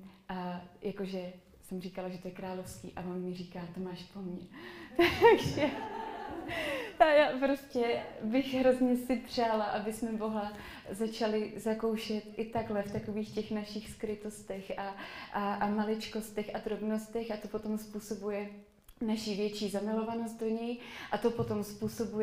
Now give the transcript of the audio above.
uh, jakože jsem říkala, že to je královský a on mi říká, to máš po mně. Takže... A já prostě bych hrozně si přála, aby jsme Boha začali zakoušet i takhle v takových těch našich skrytostech a, a, a maličkostech a drobnostech a to potom způsobuje naší větší zamilovanost do něj a to potom způsobuje